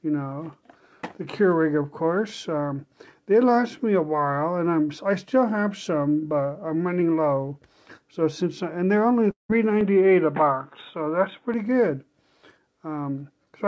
you know, the Keurig, of course. Um, they last me a while, and I'm I still have some, but I'm running low. So since I, and they're only three ninety eight a box, so that's pretty good. Um, so